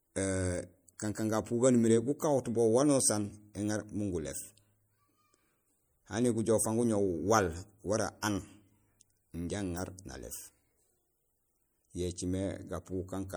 kankaan gapu gaan umiré gukahut bo wanusaan éŋaar miin guléf; hani gujoow fang guñoow waal wara aan inja aŋaŋar nalééf. Yo écimé gapu kakaan